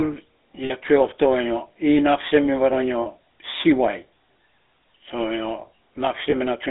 ya tsue of to vanyo. Nyi naa fusen varonyo siwai. Mam